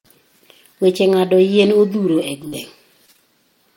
weche ngado yien odhuro e gweng'.